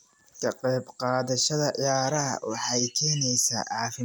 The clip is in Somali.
Ka qayb qaadashada ciyaaraha waxay keenaysaa caafimaad.